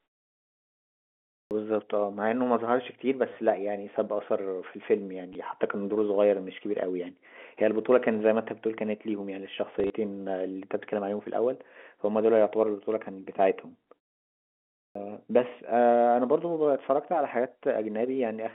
بالظبط اه مع انه ما ظهرش كتير بس لا يعني ساب اثر في الفيلم يعني حتى كان دوره صغير مش كبير قوي يعني هي البطولة كانت زي ما انت بتقول كانت ليهم يعني الشخصيتين اللي انت بتتكلم عليهم في الاول فهم دول يعتبر البطولة كانت بتاعتهم آه، بس آه، انا برضو اتفرجت على حاجات اجنبي يعني